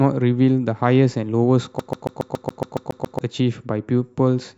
not reveal the highest and lowest scores achieved by pupils